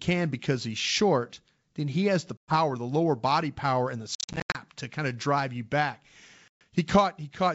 can because he's short, then he has the power, the lower body power and the snap to kind of drive you back. He caught he caught